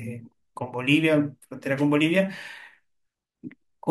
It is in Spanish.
con Bolivia, frontera con Bolivia, con